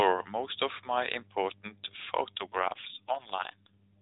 most of my important photographs online